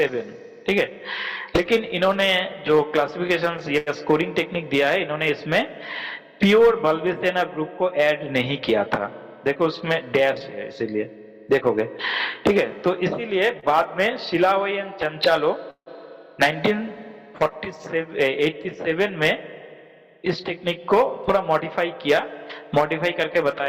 ठीक है लेकिन इन्होंने जो क्लासिफिकेशन या स्कोरिंग टेक्निक दिया है इन्होंने इसमें प्योर सेना ग्रुप को ऐड नहीं किया था देखो उसमें डैश है इसीलिए देखोगे ठीक है तो इसीलिए बाद में शिलावयन चमचालो 1987 eh, में इस टेक्निक को पूरा मॉडिफाई किया मॉडिफाई करके बताया